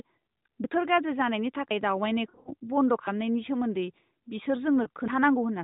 बोथोर गाज्रि जानायनि थाखाय दावबायनायखौ बन्द खालामनायनि सोमोन्दै बिसोर जोंनो खोन्थानांगौ होनना